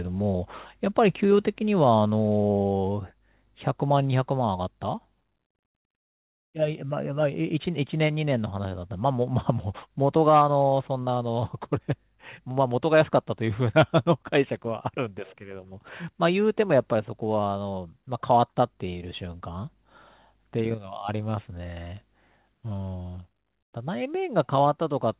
ども、やっぱり給与的には、あのー100万、200万上がったいや、いまあ、いやまあ、い一一年、二年の話だった。まあ、も、まあ、もう、元が、あの、そんな、あの、これ、まあ、元が安かったというふうな、あの、解釈はあるんですけれども。まあ、言うても、やっぱりそこは、あの、まあ、変わったっている瞬間っていうのはありますね。うん。だ内面が変わったとかっ